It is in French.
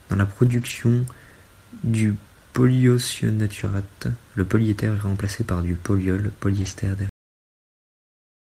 Dans la production du polyisocyanurate, le polyéther est remplacé par du polyol polyester dérivé.